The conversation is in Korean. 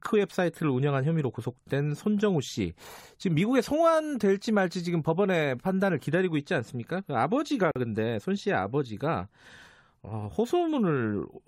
웹사이트를 운영한 혐의로 구속된 손정우 씨. 지금 미국에 송환될지 말지 지금 법원의 판단을 기다리고 있지 않습니까? 그 아버지가 근데 손 씨의 아버지가 어, 호소문을